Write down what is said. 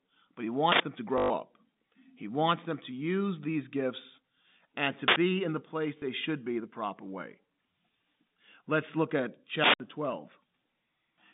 but he wants them to grow up. He wants them to use these gifts and to be in the place they should be the proper way. Let's look at chapter 12